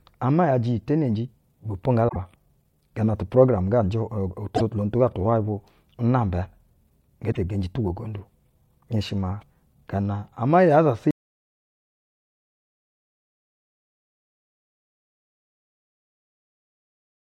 ama ‘yajɛ iyi tenenji, ibɛ po nga Gana tu upurogram ga njɛ uu tusotulonu tuga tɛ hwuyɛ bwo, nnamba yɛ nge te genji tugwo ugondu. Nheshi maa gana, ama yaa zasa